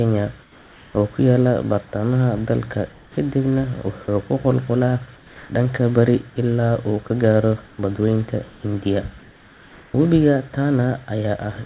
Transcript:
Kenya oo ku yaalla bartamaha dalka, kadibna wuxuu ku qulqulaa dhanka bari ilaa uu ka gaaro badweynta Hindiya. Webiga Tana ayaa ah